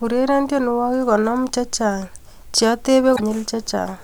Ureren tiewokik konom chechang cheatebe konyil chechang